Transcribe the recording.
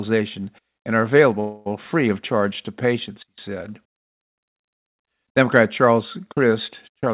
hospitalization and are available free of charge to patients, he said. Democrat Charles Crist, Charlie